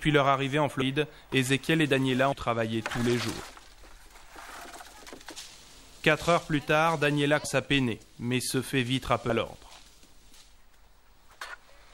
leur arrivée en Floride, Ezekiel et Daniela ont travailler tous les jours. Quatre heures plus tard, Daniela commence à peiner, mais se fait vite rappeler l'ordre.